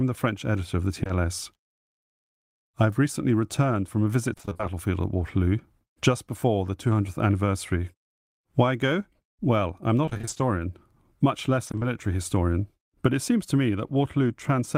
the French editor of the TLS. I've recently returned from a visit to the battlefield at Waterloo, just before the 200th anniversary. Why go? Well, I'm not a historian, much less a military historian, but it seems to me that Waterloo transcends